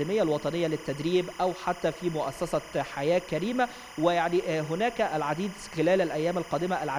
الوطنيه للتدريب او حتى في مؤسسه حياه كريمه ويعني آه، هناك العديد خلال الايام القادمه